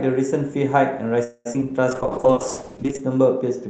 the recent fee hike and rising transport costs this number appears to